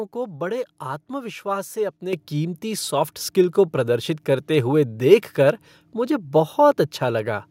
को बड़े आत्मविश्वास से अपने कीमती सॉफ्ट स्किल को प्रदर्शित करते हुए देख कर मुझे बहुत अच्छा लगा।